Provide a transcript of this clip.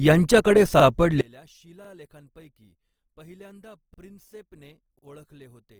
यांच्याकडे सापडलेल्या शिलालेखांपैकी पहिल्यांदा प्रिन्सेपने ओळखले होते.